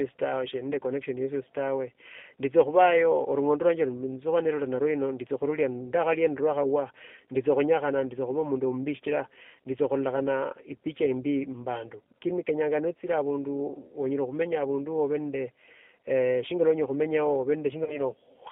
shtawe sheneinde connection yosi tawe. Nditso khubayo olungoncho lionye ndikhulia ne rukwawa ndishakhunyakhana ndaba mundu mubii sichila echakhulokhana epicha embi mubandu, lakini kenyakhana nochile abundu oenya khumenya abundu obe nende ee shindu unyala